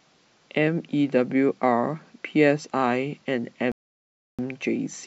M E W R P S I and M J